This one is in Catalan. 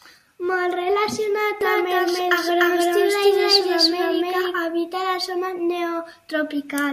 Molt relacionat amb els agrons tigrats de Sud-amèrica, habita la zona neotropical.